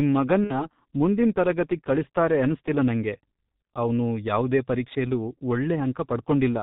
ನಿಮ್ ಮಗನ್ನ ಮುಂದಿನ್ ತರಗತಿಗ್ ಕಳಿಸ್ತಾರೆ ಅನ್ಸ್ತಿಲ್ಲ ನಂಗೆ. ಅವ್ನು ಯಾವ್ದೇ ಪರೀಕ್ಷೆಲೂ ಒಳ್ಳೆ ಅಂಕ ಪಡ್ಕೊಂಡಿಲ್ಲ.